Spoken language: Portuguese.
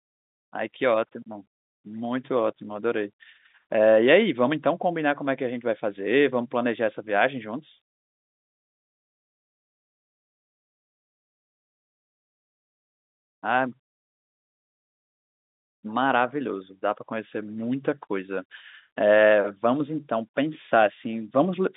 Ai, que ótimo. Muito ótimo, adorei. É, e aí, vamos então combinar como é que a gente vai fazer? Vamos planejar essa viagem juntos? Ah, maravilhoso. Dá para conhecer muita coisa. É, vamos então pensar assim, vamos le-